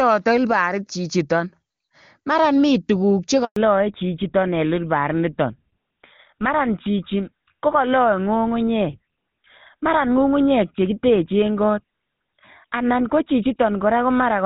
ketate ulbariit chichitoon mara mii tuguuk che law chichitoon en ulbariit nitoon mara chichi ko ka law ngungunyeek mara ngungunyeek che tenjeen koot anan ko chichitoon kora ko mara ko